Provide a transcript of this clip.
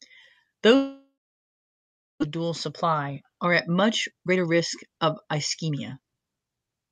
Those dual supply are at much greater risk of ischemia.